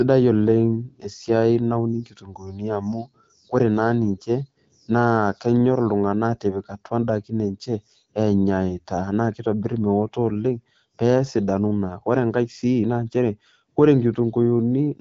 Kesidae oleng esiai nauni nkitunkuuni amu, kore naa ninche, naa kenyor iltung'anak atipik atua daikin enche, enyaita na kitobir meoto oleng, peesidanu naa. Ore enkae si na njere, ore nkitunkuyuni